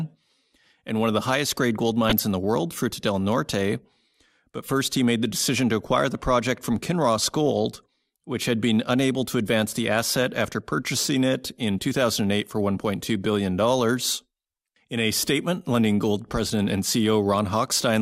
and one of the highest grade gold mines in the world, Fruta del Norte. But first, he made the decision to acquire the project from Kinross Gold, which had been unable to advance the asset after purchasing it in 2008 for $1.2 billion. In a statement, Lundin Gold president and CEO Ron Hochstein